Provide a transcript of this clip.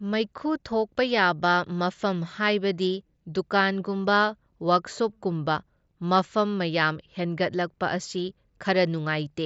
ꯃꯩꯈꯨ ꯊꯣꯛꯄ ꯌꯥꯕ ꯃꯐꯝ ꯍꯥꯏꯕꯗꯤ ꯗꯨꯀꯥꯟꯒꯨꯝꯕ ꯋꯥꯛꯁꯣꯞꯀꯨꯝꯕ ꯃꯐꯝ ꯃꯌꯥꯝ ꯍꯦꯟꯒꯠꯂꯛꯄ ꯑꯁꯤ ꯈꯔ ꯅꯨꯉꯥꯏꯇꯦ꯫